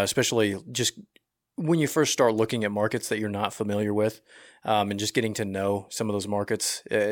especially just when you first start looking at markets that you're not familiar with, um, and just getting to know some of those markets. It